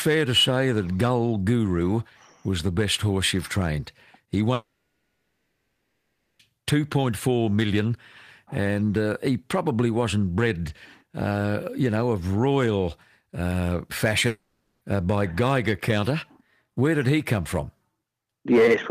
fair to say that Gold Guru was the best horse you've trained. He won two point four million, and uh, he probably wasn't bred, uh, you know, of royal uh, fashion uh, by Geiger counter. Where did he come from? Yes,